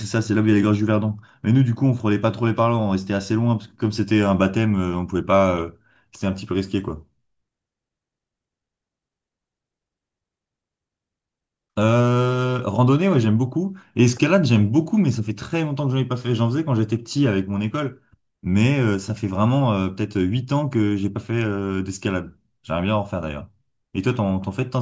c'est ça, c'est là où il y a les gorges du Verdon. Mais nous, du coup, on frôlait pas trop les parlants, on restait assez loin, parce que comme c'était un baptême, euh, on pouvait pas, euh, c'était un petit peu risqué, quoi. Euh, randonnée, ouais, j'aime beaucoup. Et escalade, j'aime beaucoup, mais ça fait très longtemps que j'en ai pas fait. J'en faisais quand j'étais petit avec mon école. Mais euh, ça fait vraiment euh, peut-être 8 ans que j'ai pas fait euh, d'escalade. J'aimerais bien en refaire d'ailleurs. Et toi, t'en, t'en fais de temps